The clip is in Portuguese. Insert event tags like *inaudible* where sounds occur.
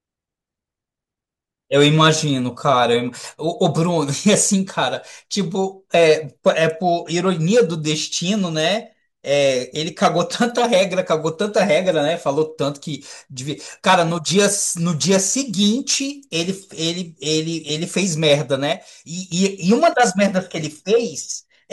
Eu imagino, cara. Eu im- Ô, ô, Bruno, *laughs* e assim, cara, tipo, é, p- é por ironia do destino, né? É, ele cagou *laughs* tanta regra, cagou tanta regra, né? Falou tanto que. devia- Cara, no dia, s- no dia seguinte, ele, ele, ele, ele fez merda, né? E, e, e uma das merdas que ele fez.